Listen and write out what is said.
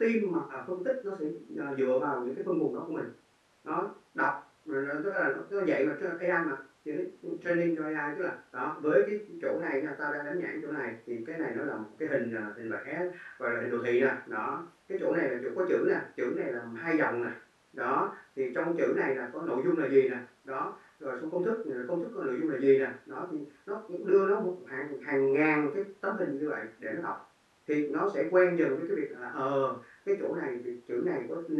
team mà phân tích nó sẽ ờ, dựa vào những cái phân vùng đó của mình nó đọc rồi nó- tức là nó, nó dạy mà tra- AI mà thì nó training cho AI tức là đó với cái chỗ này nha tao đang đánh nhãn chỗ này thì cái này nó là một cái hình à, hình vẽ gọi là hình đồ thị nè đó cái chỗ này là chỗ có chữ nè chữ này là hai dòng nè đó thì trong chữ này là có nội dung là gì nè đó rồi xong công thức công thức có nội dung là gì nè đó thì nó cũng đưa nó một hàng hàng ngàn cái tấm hình như vậy để nó đọc thì nó sẽ quen dần với cái việc là ờ cái chỗ này thì chữ này có nếu